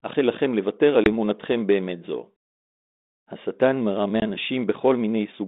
אך לכם לוותר על אמונתכם באמת זו. השטן מרמה אנשים בכל מיני סוגי